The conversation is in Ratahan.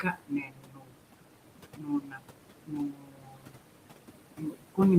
ne nu-nu na nu kuni